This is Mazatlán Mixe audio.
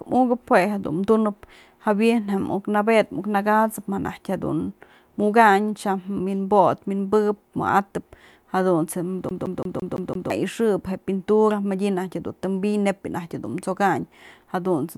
mukëp jue jedun tunëp, jawi'in je'e muk napëd, muk nakat'sëp ma najtyë jedun mukanyë tyam wi'in bodëp wi'in pëkëp, wa'atëp jadunt's jedun ayxëp pintura mëdyë najk dun tëm bi'iy, nep bi'i naj dum t'sokanyë jadunt's